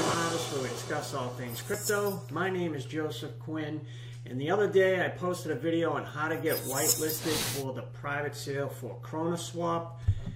Harvest, where we discuss all things crypto. My name is Joseph Quinn, and the other day I posted a video on how to get whitelisted for the private sale for CronaSwap.